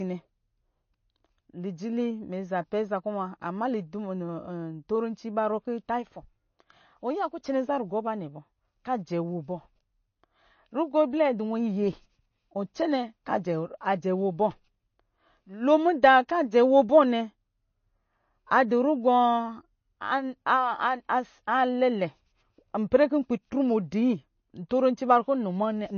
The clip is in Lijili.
nɛ ligiti mɛ za pɛ aza kɔ muna ama luduma ntoronci barɔ kɔ tayifɔ wɔ yiya kɔ ɔ cɛnɛ nza rugɔ abanɛ bɔ kɔ ajɛ awo bɔ rugɔ blɛ adɔ nwa iye blɛ ajɛ awo bɔ. Lo minda kɔ ajɛ awo bɔ nɛ adɔ rugɔaaalɛlɛ ipɛrɛ kɔ nkpin truma dii ntoronci barɔ kɔ nimo